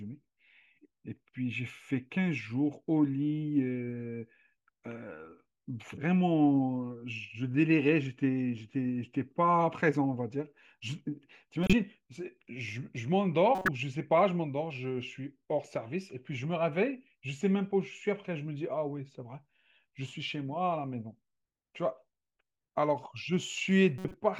résumé. Et puis j'ai fait 15 jours au lit. euh, euh, vraiment, je délirais, j'étais, j'étais, j'étais pas présent, on va dire. Je- T'imagines, c'est- je, je m'endors ou je sais pas, je m'endors, je, je suis hors service. Et puis je me réveille, je sais même pas où je suis. Après, je me dis, ah oui, c'est vrai, je suis chez moi à la maison. Tu vois, alors je suis de partout,